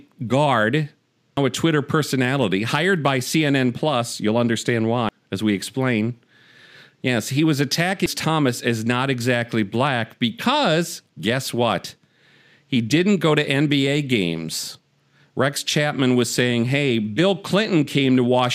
guard, a Twitter personality, hired by CNN Plus. You'll understand why as we explain. Yes, he was attacking Thomas as not exactly black because, guess what? He didn't go to NBA games. Rex Chapman was saying, hey, Bill Clinton came to